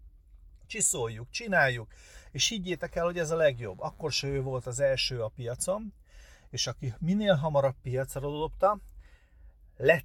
csiszoljuk, csináljuk, és higgyétek el, hogy ez a legjobb. Akkor se ő volt az első a piacon, és aki minél hamarabb piacra dobta, lett